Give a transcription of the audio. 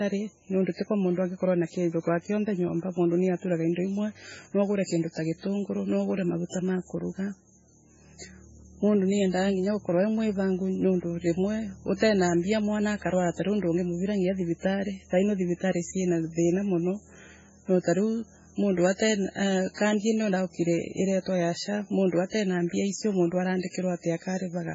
ndari nondu tikwa mundu angikorwa na kindu wa kionthe nyomba mundu niaturaga indo imwe, nwawithire kindu ta gitunguru, naugure maguta ma kuruga. Mundu niendaga nginya gukonwo e muivangu nondu rimwe uteria mbia mwana akarwara tariu ndungimuvira nginya thibitari. Thaino thivitari ciiina thiina muno nondu tariu mundu atenaeeecadi imo iraukire iretwa ya SHA, mundu ateria mbia icio arandikirwa atii akarivaga